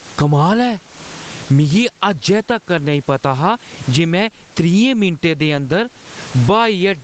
कमाल ऐ ! मिगी अज्जै तक्कर नेईं पता हा जे मैं त्रीहें मिंटें दे अंदर ब्हाई